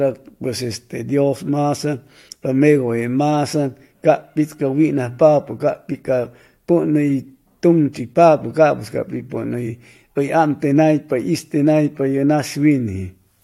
pues dios masan ca megulle masan cab pits ca winsjpapu cab pi ca pun uy tun chipapu capu ca pi pun uy amtenaypa istenaypa ye nas winji.